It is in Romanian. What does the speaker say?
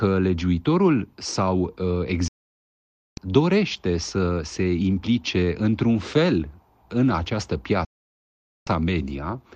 legiuitorul sau uh, dorește să se implice într-un fel în această piață, media,